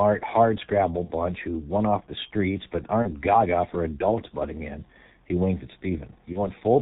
hard scrabble bunch who won off the streets but aren't gaga for adults butting in. He winked at Stephen. You want full